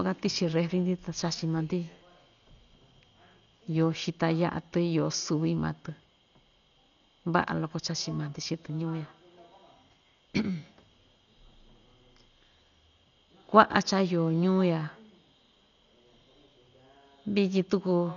loꞌo‑ka tichi refri‑ndi ta chachi maa‑ndi iyo xita yaꞌa‑tɨ iyo suvi maa‑tɨ vaꞌa loko chachi maa‑ndi chii‑tɨ ñuu ya kuaꞌa cha iyo ñuu‑ya vityin tuku